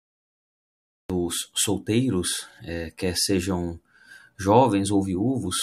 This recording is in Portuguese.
dos solteiros, é, quer sejam jovens ou viúvos,